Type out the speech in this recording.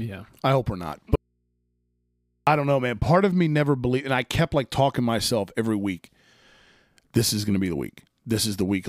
Yeah, I hope we're not. But I don't know, man. Part of me never believed, and I kept like talking myself every week. This is going to be the week. This is the week